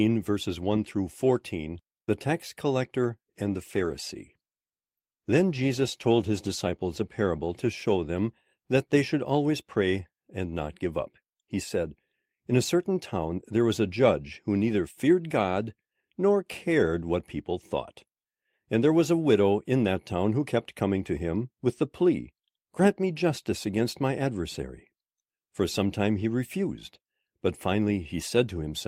verses 1 through 14, the tax collector and the Pharisee. Then Jesus told his disciples a parable to show them that they should always pray and not give up. He said, In a certain town there was a judge who neither feared God nor cared what people thought. And there was a widow in that town who kept coming to him with the plea, Grant me justice against my adversary. For some time he refused. But finally he said to himself,